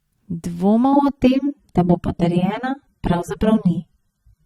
Dvomov o tem, da bo potrjena, pravzaprav ni.